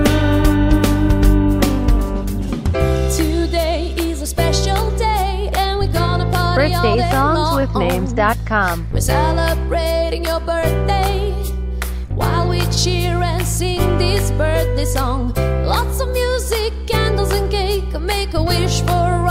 birthdaysongswithnames.com. We're celebrating your birthday while we cheer and sing this birthday song. Lots of music, candles, and cake. Make a wish for